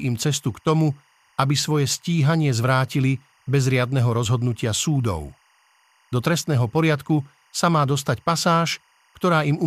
im cestu k tomu, aby svoje stíhanie zvrátili bez riadneho rozhodnutia súdov. Do trestného poriadku sa má dostať pasáž, ktorá im